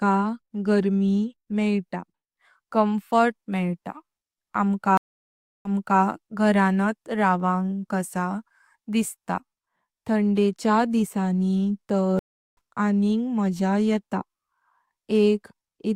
गर्मी मेयता, कॉम्फर्ट मेयता, आमका घरांत रावांग कसा दिसता थंडेच्या दिसानी तर आनींग माझ्या येता, एक